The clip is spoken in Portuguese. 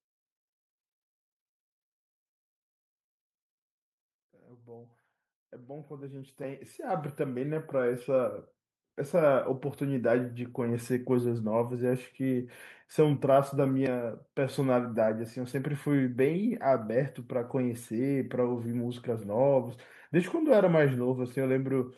é bom. É bom quando a gente tem, se abre também, né, para essa essa oportunidade de conhecer coisas novas. E acho que isso é um traço da minha personalidade. Assim, eu sempre fui bem aberto para conhecer, para ouvir músicas novas. Desde quando eu era mais novo, assim, eu lembro